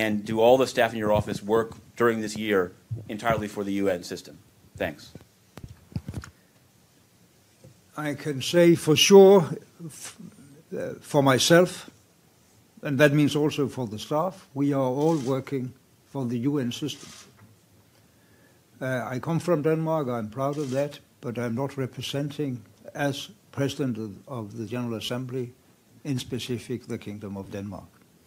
and do all the staff in your office work during this year entirely for the UN system? Thanks. I can say for sure uh, for myself, and that means also for the staff, we are all working for the UN system. Uh, I come from Denmark, I'm proud of that, but I'm not representing, as President of, of, the General Assembly, in specific the Kingdom of Denmark.